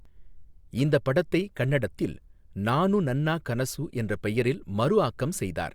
இந்தப் படத்தை கன்னடத்தில் நானு நன்னா கனசு என்ற பெயரில் மறு ஆக்கம் செய்தார்.